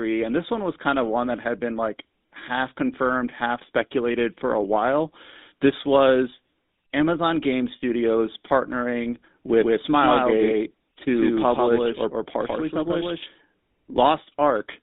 and this one was kind of one that had been like half confirmed, half speculated for a while. This was Amazon Game Studios partnering with Smilegate to publish or partially publish Lost Ark